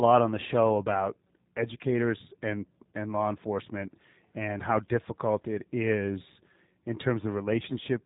lot on the show about educators and and law enforcement and how difficult it is in terms of the relationship